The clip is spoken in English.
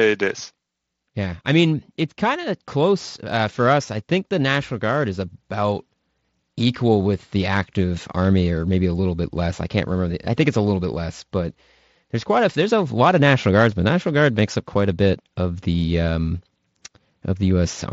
it is. Yeah, I mean, it's kind of close uh, for us. I think the National Guard is about equal with the active army, or maybe a little bit less. I can't remember. The, I think it's a little bit less, but there's quite a there's a lot of National Guards, but National Guard makes up quite a bit of the um, of the U.S.